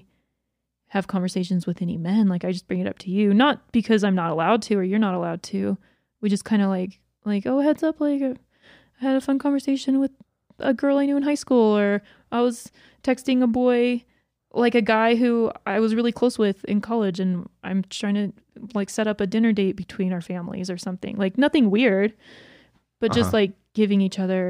have conversations with any men. Like I just bring it up to you, not because I'm not allowed to or you're not allowed to. We just kind of like like oh heads up, like I had a fun conversation with a girl I knew in high school, or I was texting a boy, like a guy who I was really close with in college, and I'm trying to like set up a dinner date between our families or something. Like nothing weird, but just uh-huh. like giving each other,